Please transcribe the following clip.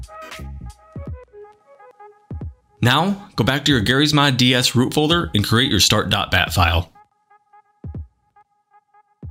Now, go back to your Garry's Mod DS root folder and create your start.bat file.